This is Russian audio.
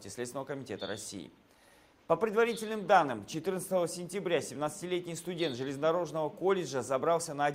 Следственного комитета России. По предварительным данным, 14 сентября 17-летний студент железнодорожного колледжа забрался на